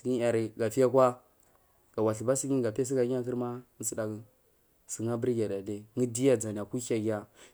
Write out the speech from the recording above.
suguya gatiyakma ga wathuba suguyi gapiya sugarguyi gapiya arkuma sugu burgiyada dai duyu aʒami akuhyaga